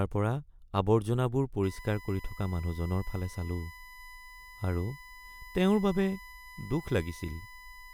পৰা আৱৰ্জনাবোৰ পৰিষ্কাৰ কৰি মানুহজনৰ ফালে চালোঁ আৰু তেওঁৰ বাবে দুখ লাগিছিল।